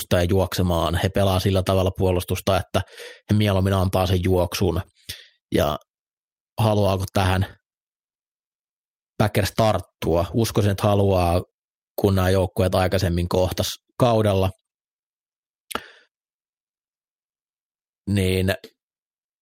vastustajan juoksemaan. He pelaa sillä tavalla puolustusta, että he mieluummin antaa sen juoksun. Ja haluaako tähän Packers tarttua? Uskoisin, että haluaa, kun nämä joukkueet aikaisemmin kohtas kaudella. Niin